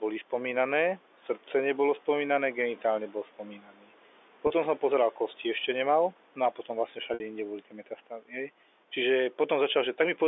neboli spomínané, srdce nebolo spomínané, genitálne bol spomínaný. Potom som pozeral kosti, ešte nemal, no a potom vlastne všade inde boli tie metastázy. Hej. Čiže potom začal, že tak mi povedz,